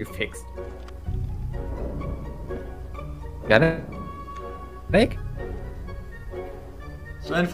gefixt. Gerne. Weg. Sven,